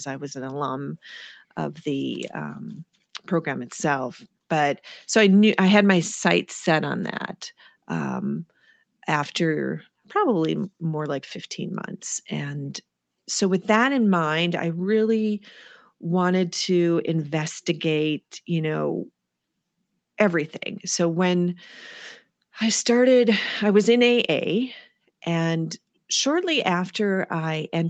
I was an alum of the um, program itself. But so I knew I had my sights set on that um, after probably more like 15 months. And so with that in mind, I really wanted to investigate, you know, everything. So when I started, I was in AA, and shortly after I